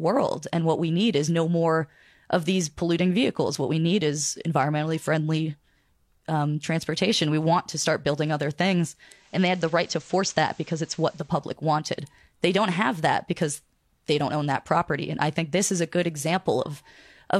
world, and what we need is no more of these polluting vehicles. What we need is environmentally friendly um, transportation. We want to start building other things. And they had the right to force that because it's what the public wanted. They don't have that because they don't own that property. And I think this is a good example of of